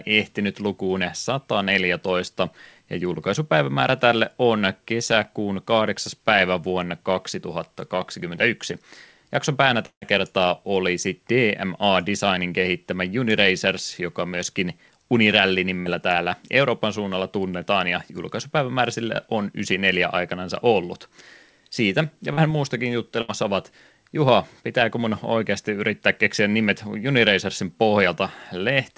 ehtinyt lukuun 114 ja julkaisupäivämäärä tälle on kesäkuun 8. päivä vuonna 2021. Jakson päänä kertaa olisi DMA Designin kehittämä Uniracers, joka myöskin unirälli nimellä täällä Euroopan suunnalla tunnetaan ja julkaisupäivämäärä sille on 94 aikanansa ollut. Siitä ja vähän muustakin juttelemassa ovat Juha, pitääkö mun oikeasti yrittää keksiä nimet Uniracersin pohjalta? Lehtinen,